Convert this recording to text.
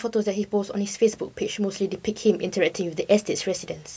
photos that he posts on his Facebook page mostly depict him interacting with the estate's residents